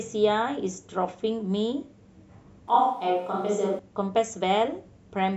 Anastasia is dropping me off at Compassvale Primary